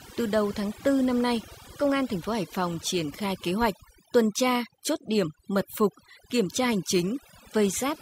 từ đầu tháng 4 năm nay, Công an thành phố Hải Phòng triển khai kế hoạch tuần tra, chốt điểm, mật phục, kiểm tra hành chính, vây giáp